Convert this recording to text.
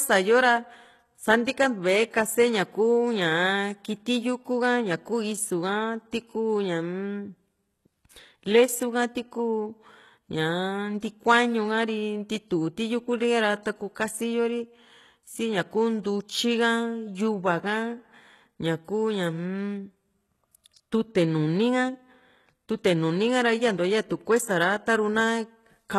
yo ra sa ntikantua e kase ña kuu ñaa kiti yuku ha ñaku isu ka ti kuu ñaa-m lesu ka tiku ñaa ntikuañu ka ri ntitu ti yuku li´ha ra taku kasi yori sii ña kuu ntutyi ka yuva ka ñaku ñaa-m tute nuni ka tute nuni kara yantua yaatu kuesa ra ta´ru na